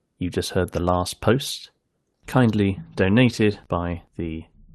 You just heard the last post, kindly donated by the